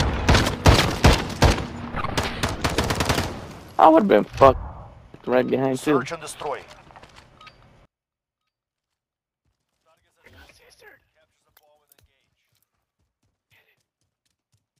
I would have been fucked right behind too. and destroy. I got Captures the and engage. Get it.